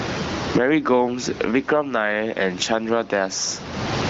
Mary Gomes Vikram Nair and Chandra Das